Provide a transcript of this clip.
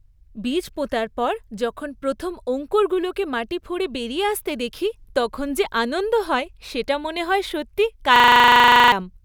বীজ পোঁতার পর যখন প্রথম অঙ্কুরগুলোকে মাটি ফুঁড়ে বেরিয়ে আসতে দেখি তখন যে আনন্দটা হয় সেটাতে মনে হয় সত্যিই কাজের পেলাম।